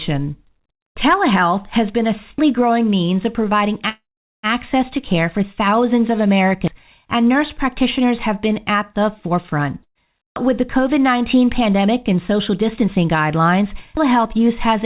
nation. Telehealth has been a steadily growing means of providing access to care for thousands of Americans, and nurse practitioners have been at the forefront. But with the COVID 19 pandemic and social distancing guidelines, telehealth use has